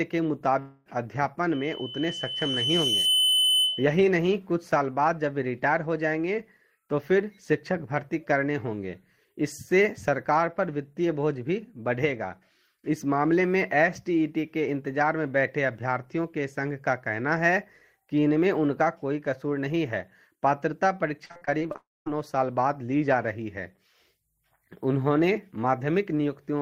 के मुताबिक अध्यापन में उतने सक्षम नहीं होंगे यही नहीं कुछ साल बाद जब वे रिटायर हो जाएंगे तो फिर शिक्षक भर्ती करने होंगे इससे सरकार पर वित्तीय बोझ भी बढ़ेगा इस मामले में एस के इंतज़ार में बैठे अभ्यर्थियों के संघ का कहना है कि इनमें उनका कोई कसूर नहीं है पात्रता परीक्षा करीब नौ साल बाद ली जा रही है उन्होंने माध्यमिक नियुक्तियों